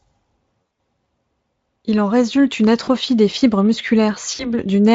Il en résulte une atrophie des fibres musculaires cibles du nerf